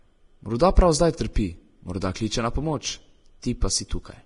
Morda prav zdaj trpi, morda kliče na pomoč, ti pa si tukaj.